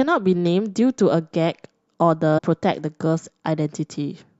cannot be named due to a gag order protect the girl's identity